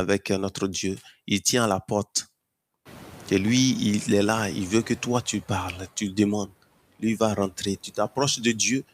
avec euh, notre Dieu. Il tient la porte. Et lui, il est là, il veut que toi tu parles, tu le demandes. Lui va rentrer. Tu t'approches de Dieu,